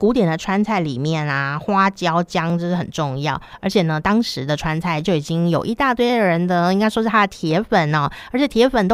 古典的川菜里面啊，花椒、姜这是很重要。而且呢，当时的川菜就已经有一大堆人的，应该说是他的铁粉哦。而且铁粉都